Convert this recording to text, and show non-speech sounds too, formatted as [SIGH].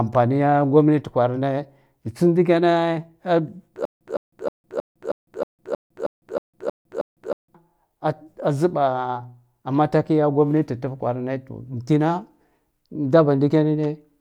amfaniya ngomnet kwarane tsin dikene [HESITATION] zɓa matakiya gomnete tif kwarane to tina daba ndikenine